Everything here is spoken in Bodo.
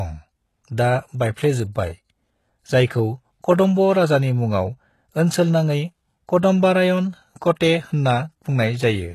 दं, दा बायफ्लेजोबनाय, जायखौ कदम्ब राजानि मुङाव ओनसोलनाङै कदम्बारायण कोटे होन्ना बुंनाय जायो।